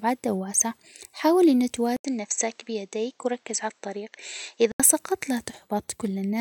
عالدواسة ، حاول انه توازن نفسك بيديك وركز عالطريق اذا سقطت لا تحبط ، كل الناس